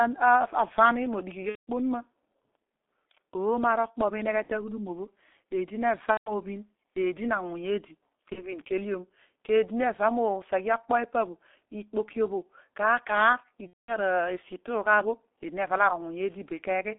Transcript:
eedi no anuny ke kehon keedi neva mo seghe okpo ipo bho ikpoki bho kor kar igbogh arisi bho itugha eedi neva olo aweny aedi be ke eghe